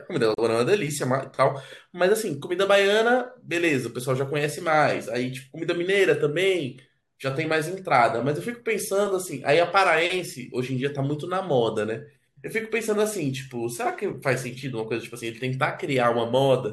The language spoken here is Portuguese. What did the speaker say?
comida lagoana é uma delícia ma- e tal. Mas assim, comida baiana, beleza, o pessoal já conhece mais. Aí, tipo, comida mineira também já tem mais entrada. Mas eu fico pensando assim, aí a paraense hoje em dia tá muito na moda, né? Eu fico pensando assim, tipo, será que faz sentido uma coisa, tipo assim, ele tentar criar uma moda?